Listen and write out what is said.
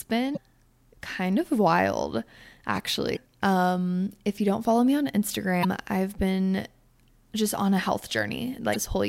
been kind of wild, actually. Um, if you don't follow me on Instagram, I've been just on a health journey like this whole